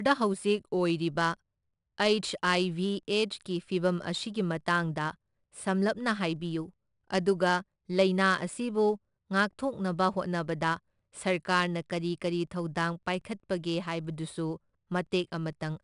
ꯍꯧꯖꯤꯛ ꯑꯣꯏꯔꯤꯕ H I V ꯑꯦꯗꯁꯀꯤ ꯐꯤꯚꯝ ꯑꯁꯤꯒꯤ ꯃꯇꯥꯡꯗ ꯁꯝꯂꯞꯅ ꯍꯥꯏꯕꯤꯌꯨ, ꯑꯗꯨꯒ ꯂꯥꯢꯅꯥ ꯑꯁꯤꯕꯨ ꯉꯥꯛꯊꯣꯛꯅꯕ ꯍꯣꯠꯅꯕꯗ ꯁꯔꯀꯥꯔꯅ ꯀꯔꯤ ꯀꯔꯤ ꯊꯧꯗꯥꯡ ꯄꯥꯏꯈꯠꯄꯒꯦ ꯍꯥꯏꯕꯗꯨꯁꯨ ꯃꯇꯦꯛ ꯑꯃꯇꯪ